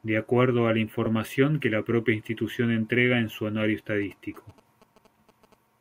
De acuerdo a la información que la propia institución entrega en su anuario estadístico.